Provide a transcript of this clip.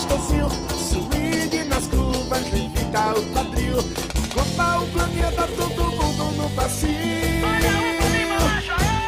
gostosinho Swing nas curvas, levita o quadril Copa o planeta, tá todo mundo no passinho é!